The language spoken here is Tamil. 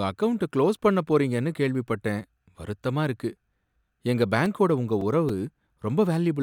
அக்கவுண்ட் குளோஸ் பண்ணப் போறீங்கன்னு கேள்விப்பட்டேன், வருத்தமா இருக்கு, எங்க பேங்கோட உங்க உறவு ரொம்ப வேல்யுயபில்